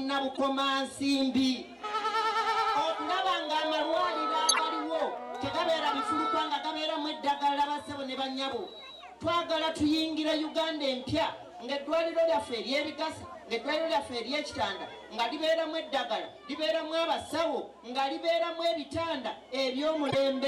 munnabukomansimbi okulaba nga amalwaliro agaliwo tegabeera bifulukwa nga gabeeramu eddagala basebo ne banyabo twagala tuyingire uganda empya ngaeddwaliro lyaffe eryebigasa ngaeddwaliro lyaffe eryekitanda nga libeeramu eddagala libeeramu abasawo nga libeeramu ebitanda eby'omulembe